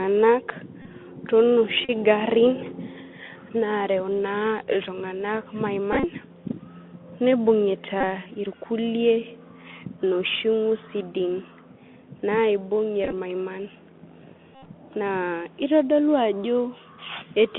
tunganak tonoshi garin narew ltunganak maiman neibungita irkulie noshi ngusidin naibung irmaiman naabitadolu ajo